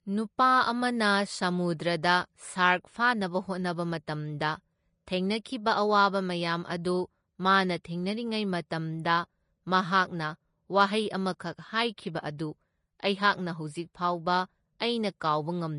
ꯅꯨꯄꯥ ꯑꯃꯅ ꯁꯃꯨꯗ꯭ꯔꯗ ꯁꯥꯔꯛ ꯐꯥꯅꯕ ꯍꯣꯠꯅꯕ ꯃꯇꯝꯗ ꯊꯦꯡꯅꯈꯤꯕ ꯑꯋꯥꯕ ꯃꯌꯥꯝ ꯑꯗꯨ ꯃꯥꯅ ꯊꯦꯡꯅꯔꯤꯉꯩ ꯃꯇꯝꯗ ꯃꯍꯥꯛꯅ ꯋꯥꯍꯩ ꯑꯃꯈꯛ ꯍꯥꯏꯈꯤꯕ ꯑꯗꯨ ꯑꯩꯍꯥꯛꯅ ꯍꯧꯖꯤꯛ ꯐꯥꯎꯕ ꯑꯩꯅ ꯀꯥꯎꯕ ꯉꯝꯗꯦ꯫